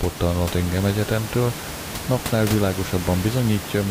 kapott a Nottingham Egyetemtől, napnál világosabban bizonyítja, micsoda